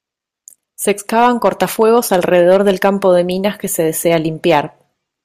Se excavan cortafuegos alrededor del campo de minas que se desea limpiar.